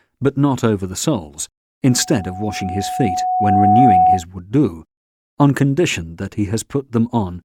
but not over the soles, instead of washing his feet when renewing his wudu, on condition that he has put them on